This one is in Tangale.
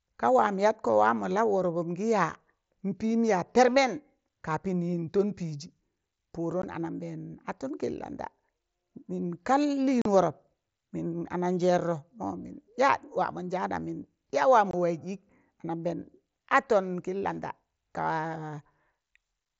kaa wam yatkọ wam laụ wụrọpụn gị ya npịịm ya tẹrmẹn kapin yịn tọn pịịzị pụụdụm anambẹẹn atụn kịn landa, mịn kal lịịn wọrọp nụm anajẹẹrọ mọ mịn yaat nụm wamọnjaana, mịn ya wọmọ waị ịk, anambẹẹn atọn kịn landa kaa